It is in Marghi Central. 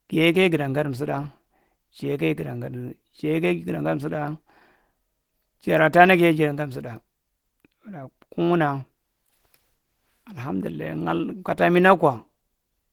guyeke gudang gudi tsudae jeyeke g’udan rr jeyeke guda ye jada gadi tsuda. Kug’na alahamdullai ka taambi nak kwa